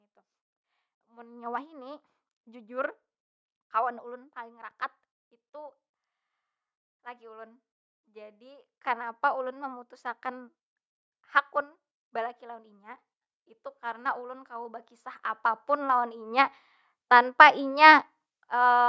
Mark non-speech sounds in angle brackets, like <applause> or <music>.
itu. Munya wahini jujur kawan ulun paling rakat itu laki ulun. Jadi kanapa ulun memutus akan hakun balaki lawan inya, itu karena ulun kawa bakisah apapun lawan inya tanpa inya <hesitation>